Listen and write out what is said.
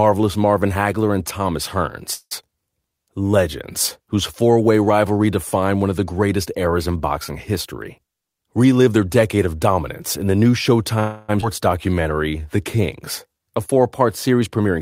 Marvelous Marvin Hagler and Thomas Hearns legends whose four way rivalry defined one of the greatest eras in boxing history. Relive their decade of dominance in the new Showtime sports documentary, The Kings, a four part series premiering